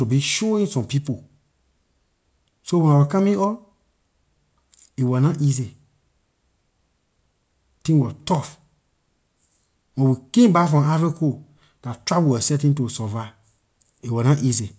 to be showing some people so when I wor coming up, it wor nah easy, things was tough and when we came back from ivory coast, dah trap we wor setting to survive. It wor nah easy.